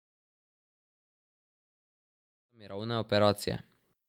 Kitajska prevzema urad za mirovne operacije.